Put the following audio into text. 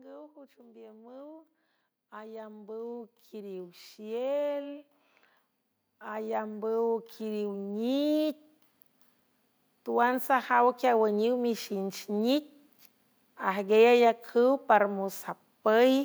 arangüw juchombiümüw alambüw kuiriwxiel ayambüw kiriw nit tuan sajaw quia awüniw mixinch nic ajgey ayacüw paramosapüy